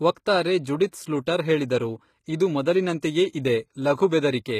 ವಕ್ತಾರೆ Judith Sluiter ಹೇಳಿದರು, ಇದು ಮೊದಲಿನಂತೆಯೇ ಇದೆ, ಲಘು ಬೆದರಿಕೆ.